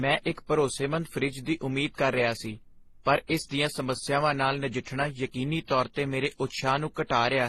ਮੈਂ ਇੱਕ ਭਰੋਸੇਮੰਦ ਫਰਿੱਜ ਦੀ ਉਮੀਦ ਕਰ ਰਿਹਾ ਸੀ, ਪਰ ਇਸ ਦੀਆਂ ਸਮੱਸਿਆਵਾਂ ਨਾਲ ਨਜਿੱਠਣਾ ਯਕੀਨੀ ਤੌਰ 'ਤੇ ਮੇਰੇ ਉਤਸ਼ਾਹ ਨੂੰ ਘਟਾ ਰਿਹਾ